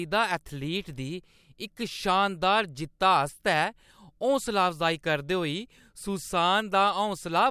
athlete दी इक शानदार जित्ता आस्तै हौसला अफजाई करदे होई सुसान दा हौंसला